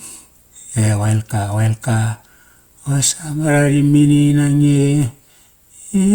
e qoelka, qoelka. Qosa ma rarimini nange e